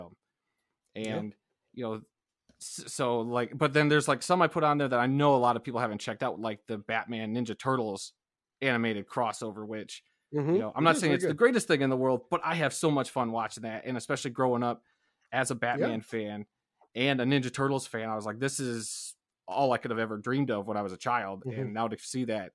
and yep. you know, so like, but then there's like some I put on there that I know a lot of people haven't checked out, like the Batman Ninja Turtles animated crossover, which. Mm-hmm. You know, I'm it not saying it's good. the greatest thing in the world, but I have so much fun watching that, and especially growing up as a Batman yep. fan and a Ninja Turtles fan, I was like, this is all I could have ever dreamed of when I was a child, mm-hmm. and now to see that